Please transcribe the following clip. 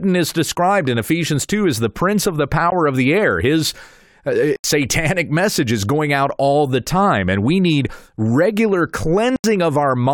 is described in Ephesians 2 as the prince of the power of the air. His uh, uh, satanic message is going out all the time, and we need regular cleansing of our